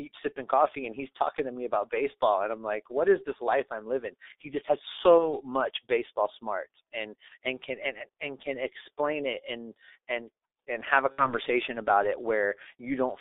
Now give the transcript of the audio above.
beach sipping coffee and he's talking to me about baseball. And I'm like, what is this life I'm living? He just has so much baseball smarts and, and can, and, and can explain it and, and and have a conversation about it where you don't